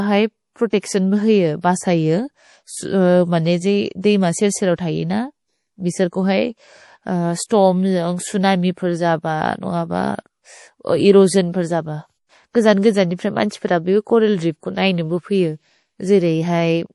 है प्रोतेच्तिओन् भिये, बसये। मने जै, दैम सेल्-सेल् ओन्थैये न। भिसर् को है स्तोर्म्, त्सुनमि पर् जब, नोउ अर्र, एरोसिओन् पर् जब। कजन्-कजन् दि प्रए मन्छे पर बिअ बिअ कोरल् रिव्कु नाइ नेबु भिये। जेर हि है